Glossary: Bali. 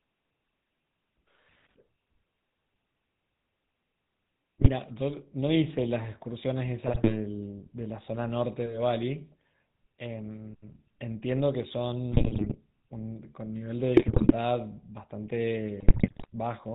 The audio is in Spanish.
Mira, yo no hice las excursiones esas del- de la zona norte de Bali. Em, entiendo que son un- con nivel de dificultad bastante bajo